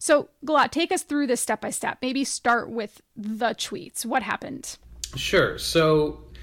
So, Gilad, take us through this step by step. Maybe start with the tweets. What happened? Sure. So,